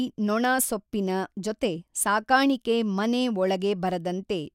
ನೊಣ ಸೊಪ್ಪಿನ ಜೊತೆ ಸಾಕಾಣಿಕೆ ಮನೆ ಒಳಗೆ ಬರದಂತೆ